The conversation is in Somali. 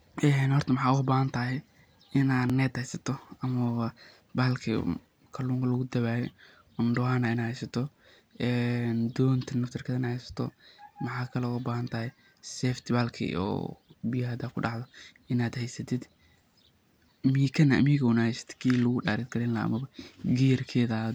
Sheygan horta maxad ugu bahantahay inaa net heysato ama bahalki kalunka lagu dabaye ndwanoi, dontina heysata iyo mikihi oo lagu directi gareynaye oo mesha inu kamarnen waye oo waa donta giyirkeda.